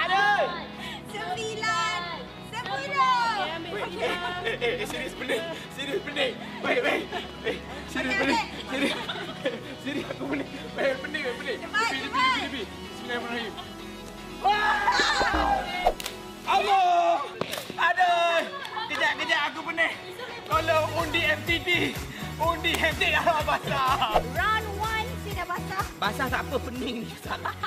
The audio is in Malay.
sembilan, sepuluh. Eh, eh, eh, serius pening. Serius pening. Baik, baik. Eh, serius pening. Serius. Serius aku pening. Baik, pening. Pening. Cepat, cepat. Bismillahirrahmanirrahim. Wah! aku pening. Tolong undi MTD, Undi MTD dah basah. Round one saya dah basah. Basah tak apa, pening ni.